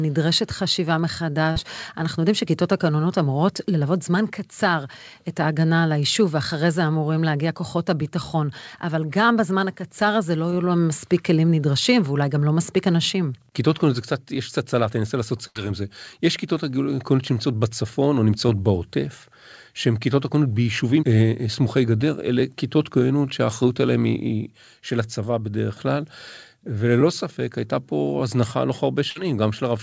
נדרשת חשיבה מחדש? אנחנו יודעים שכיתות הכוננות אמורות ללוות זמן קצר את ההגנה על היישוב, ואחרי זה אמורים להגיע כוחות הביטחון. אבל גם בזמן הקצר הזה לא יהיו לו מספיק כלים נדרשים, ואולי גם לא מספיק אנשים. כיתות כוננות זה קצת, יש קצת סלט, אני אנסה לעשות סדר עם זה. יש כיתות כוננות שנמצאות בצפון או נמצאות בעוטף. שהם כיתות הכוננות ביישובים אה, אה, סמוכי גדר, אלה כיתות כוננות שהאחריות עליהן היא, היא של הצבא בדרך כלל. וללא ספק הייתה פה הזנחה לא הרבה שנים, גם של